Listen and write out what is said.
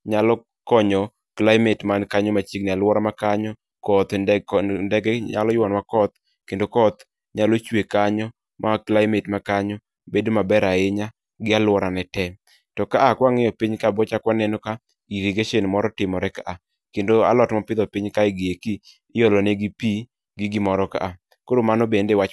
nyalo konyo climate man kanyo machiegni alwora ma kanyo. Koth nde kod ndege nyalo ywanwa koth, kendo koth nyalo chwe kanyo ma climate ma kanyo bedo maber ahinya gi alwora ne te. To ka a kwang'iyo piny ka bwachak waneno ka irrigation moro timore kaa. Kendo alot mopidho piny kae gieki, iolone gi pi gi mimoro kaa. Koro mano bende e wach